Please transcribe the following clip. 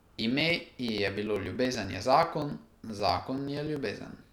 Ime ji je bilo Ljubezen je zakon, zakon je Ljubezen.